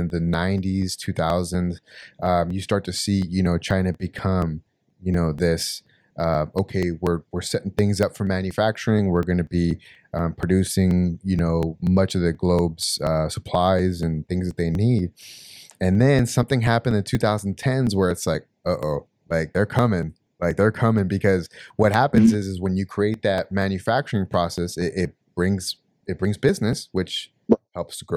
in the 90s, 2000s, um, you start to see, you know, China become, you know, this. Uh, okay, we're we're setting things up for manufacturing. We're going to be um, producing, you know, much of the globe's uh, supplies and things that they need. And then something happened in 2010s where it's like, uh oh, like they're coming, like they're coming because what happens mm-hmm. is is when you create that manufacturing process, it, it brings it brings business, which helps to grow